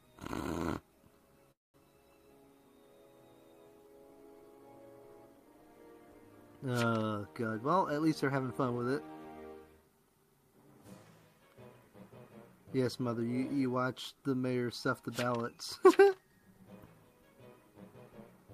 Oh, God. Well, at least they're having fun with it. Yes, mother, you, you watched the mayor stuff the ballots.